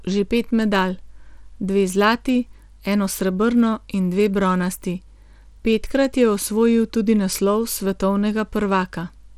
že pet medalj, dve zlati, eno srebrno in dve bronasti, petkrat je osvojil tudi naslov svetovnega prvaka.